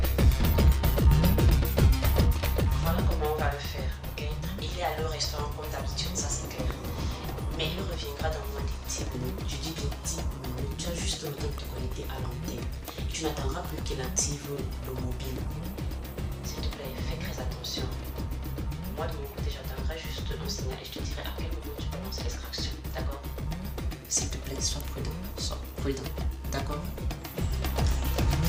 D'accord